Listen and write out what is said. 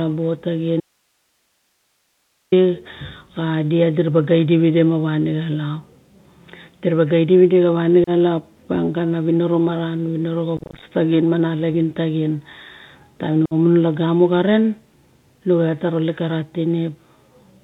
bu yoaxin A idiat diraba gaidim ide ma wane xalap. Opiang kana winiro maran a einiro xa wos taxin. Taim nu monong karen nu caiot ta rolep kara tinip.